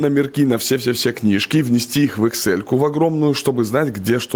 номерки на все-все-все книжки, внести их в Excel в огромную, чтобы знать, где что